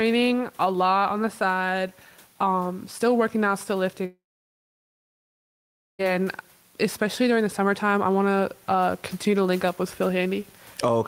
training a lot on the side, um, still working out, still lifting, and especially during the summertime, I want to uh, continue to link up with Phil Handy. Oh, okay.